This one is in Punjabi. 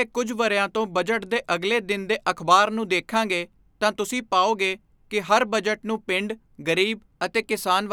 ਕੁਝ ਵਰ੍ਹਿਆਂ ਤੋਂ ਬਜਟ ਦੇ ਅਗਲੇ ਦਿਨ ਦੇ ਅਖ਼ਬਾਰ ਨੂੰ ਦੇਖਾਂਗੇ ਤਾਂ ਤੁਸੀਂ ਪਾਓਗੇ ਕਿ ਹਰ ਬਜਟ ਨੂੰ ਪਿੰਡ, ਗ਼ਰੀਬ ਅਤੇ ਕਿਸਾਨ